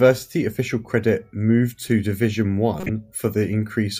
university official credit "move to Division One" for the increase